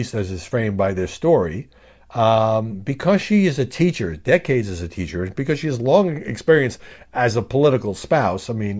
least as is framed by this story, um, because she is a teacher, decades as a teacher, because she has long experience as a political spouse. I mean,